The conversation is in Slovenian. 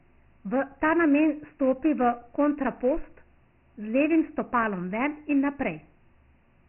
V ta namen stopi v kontrapost, z levim stopalom ven in naprej.